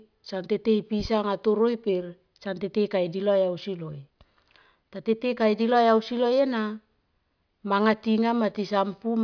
son tete pisa anga toroi per tsan tete e kai di loi ausi loi. ta tetei e kaidi loi ausi loi ena manga ti nga ma tisan pu